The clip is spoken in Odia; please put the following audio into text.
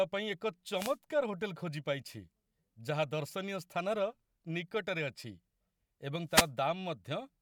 ପାଇଁ ଏକ ଚମତ୍କାର ହୋଟେଲ ଖୋଜିପାଇଛି, ଯାହା ଦର୍ଶନୀୟ ସ୍ଥାନର ନିକଟରେ ଅଛି ଏବଂ ତା'ର ଦାମ୍ ମଧ୍ୟ